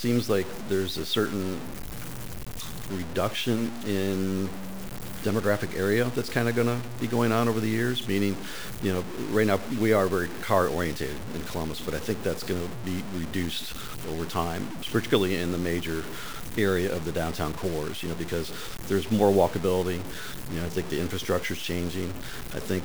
seems like there's a certain reduction in demographic area that's kind of going to be going on over the years. Meaning, you know, right now we are very car orientated in Columbus, but I think that's going to be reduced over time, particularly in the major area of the downtown cores. You know, because there's more walkability. You know, I think the infrastructure is changing I think